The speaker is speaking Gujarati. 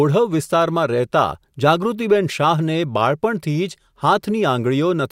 ઓઢવ વિસ્તારમાં રહેતા, જાગૃતિબહેન શાહને, બાળપણથી જ, હાથની આંગળીઓ